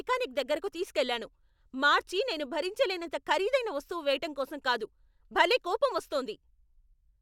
Mechanic దగ్గరకు తీసుకెళ్ళాను, మార్చి నేను భరించలేనంత ఖరీదైన వస్తువు వేయటం కోసం కాదు! భలే కోపం వస్తోంది.